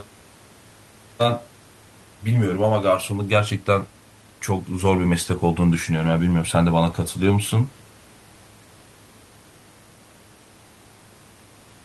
bilmiyorum ama garsonluk gerçekten çok zor bir meslek olduğunu düşünüyorum. Ya bilmiyorum sen de bana katılıyor musun?